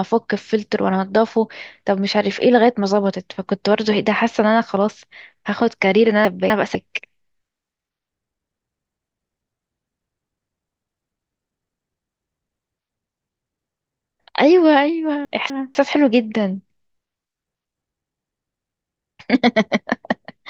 افك الفلتر وانضفه طب مش عارف ايه لغاية ما ظبطت فكنت برضه ايه ده حاسة ان انا خلاص هاخد كارير ان انا ابقى سباك ايوه ايوه احساس حلو جدا